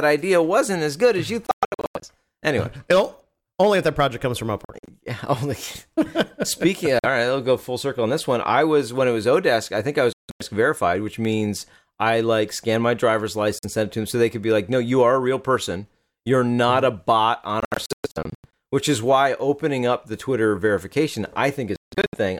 idea wasn't as good as you thought it was. Anyway, It'll, only if that project comes from Upwork. Only speaking. Of, all right, I'll go full circle on this one. I was when it was Odesk. I think I was Odesk verified, which means I like scanned my driver's license, sent it to them, so they could be like, "No, you are a real person. You're not a bot on our system." Which is why opening up the Twitter verification, I think, is a good thing.